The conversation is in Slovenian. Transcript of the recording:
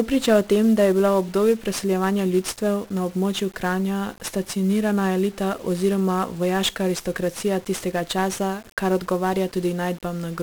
priča o tem, da je bila v obdobju preseljevanja ljudstev na območju Kranja stacionirana elita oziroma vojaška aristokracija tistega časa, kar odgovarja tudi najdbam na